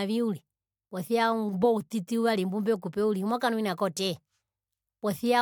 mavi uri posia imbo utiti uvari mbumbekupe uriri mokanwinako tee posia